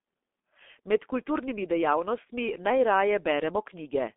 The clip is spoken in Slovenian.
Med kulturnimi dejavnostmi najraje beremo knjige.